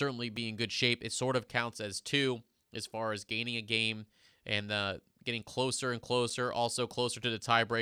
certainly be in good shape. It sort of counts as two as far as gaining a game and uh, getting closer and closer, also closer to the tiebreaker.